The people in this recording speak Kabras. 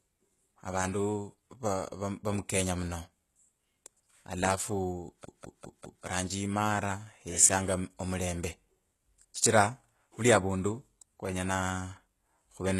avandu va- vamu kenya muno alafu ranji imara yechesyanga om- omulembe shichira vulia vandu.